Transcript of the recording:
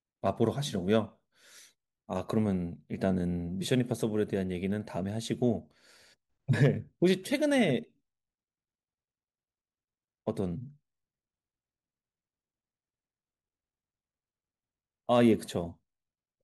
아, 보러 가시려고요? 아, 그러면 일단은 미션 임파서블에 대한 얘기는 다음에 하시고, 네. 혹시 최근에 어떤, 아, 예, 그쵸.